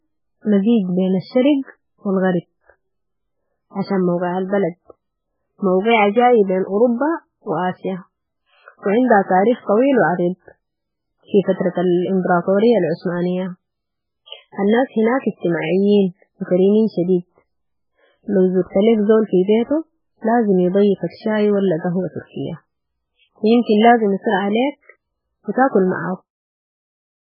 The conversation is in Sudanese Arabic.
مزيج بين الشرق و الغرب، عشان موقع البلد، موقعها جاي بين اوروبا و آسيا و عندها تاريخ طويل وعريض في فترة الامبراطورية العثمانية. الناس هناك اجتماعيين و كريمين شديد، لو زرت ليك زول في بيتو، لازم يضيفك شاي ولا قهوة تركية و يمكن لازم يصر عليك و ت اكل معاهو غصبا